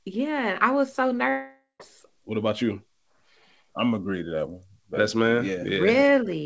Yeah, I was so nervous. What about you? I'm agree to that one. Best man. Yeah. yeah. Really.